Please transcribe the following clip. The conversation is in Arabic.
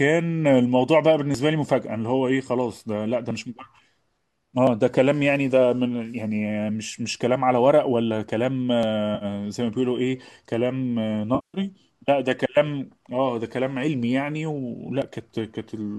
فكان الموضوع بقى بالنسبه لي مفاجاه اللي هو ايه خلاص ده لا ده مش اه ده كلام يعني ده من يعني مش مش كلام على ورق ولا كلام آه، زي ما بيقولوا ايه كلام آه، نظري لا ده كلام اه ده كلام علمي يعني ولا كانت كانت ال...